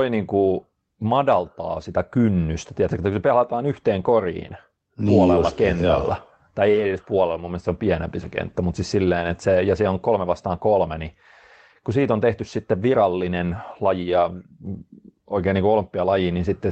niinku, madaltaa sitä kynnystä. Tiedätkö, kun se pelataan yhteen koriin niin puolella just, kentällä, joo. tai ei edes puolella, mun mielestä se on pienempi se kenttä, mutta siis silleen, että se, ja se on kolme vastaan kolme, niin kun siitä on tehty sitten virallinen laji ja oikein niin olympialaji, niin sitten